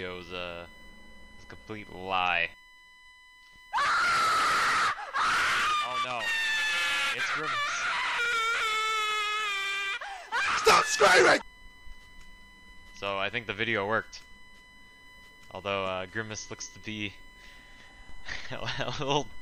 video is a, is a complete lie. oh no. It's grimace. Stop screaming! So I think the video worked. Although uh, Grimace looks to be a little,